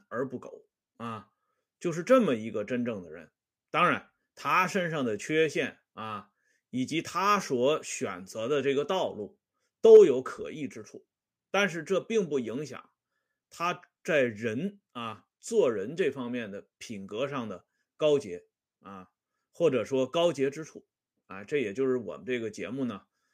而不苟”啊，就是这么一个真正的人。当然，他身上的缺陷啊，以及他所选择的这个道路，都有可异之处，但是这并不影响他在人啊做人这方面的品格上的高洁啊，或者说高洁之处。啊，这也就是我们这个节目呢，